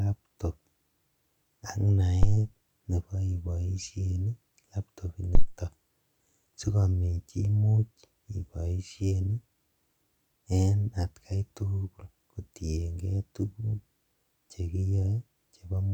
laptop ak naet neboo iboishen laptop initon sikobiit imuuch iboishen en atkai tukul kotieng'ee tukuk chekiyoen chebo